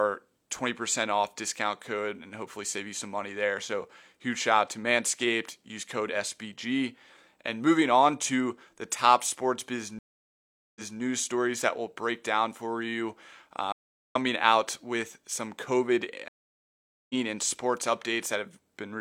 our 20% off discount code and hopefully save you some money there. So, huge shout out to Manscaped. Use code SBG. And moving on to the top sports biz news stories that we'll break down for you, um, coming out with some COVID and sports updates that have been